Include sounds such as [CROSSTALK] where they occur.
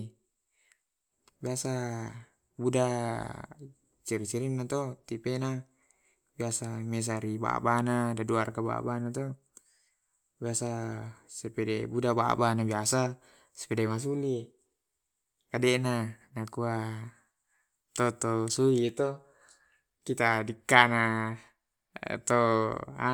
biasa buda serre serrena to tipena biasa mesari babana. [UNINTELLIGIBLE] Biasa sepede buda babana biasa sepede masuli. Ka dena na kua to-tol suli to kita dikana [HESITATION] to